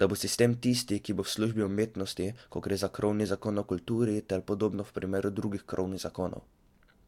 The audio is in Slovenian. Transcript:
Da bo sistem tisti, ki bo v službi umetnosti, ko gre za krovni zakon o kulturi, ter podobno v primeru drugih krovnih zakonov.